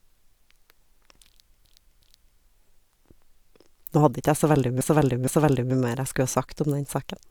Da hadde ikke jeg så veldig mye mer jeg skulle ha sagt om den saken.